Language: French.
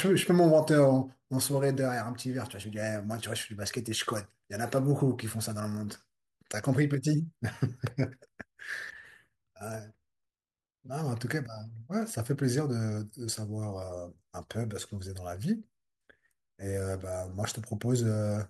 peux, je peux m'en vanter en, en soirée derrière un petit verre, tu vois. Je me dis, Eh, moi, tu vois, je fais du basket et je code. Il n'y en a pas beaucoup qui font ça dans le monde. T'as compris, petit? Ouais. Non, en tout cas, bah, ouais, ça fait plaisir de, de savoir euh, un peu bah, ce qu'on faisait dans la vie. Et euh, bah, moi, je te propose euh,